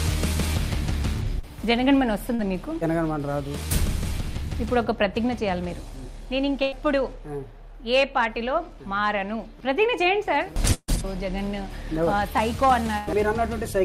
జనగణమని వస్తుంది మీకు రాదు ఇప్పుడు ఒక ప్రతిజ్ఞ చేయాలి మీరు నేను ఇంకెప్పుడు ఏ పార్టీలో మారను ప్రతిజ్ఞ చేయండి సార్ జగన్ సైకో అన్నారు మీరు అన్నటువంటి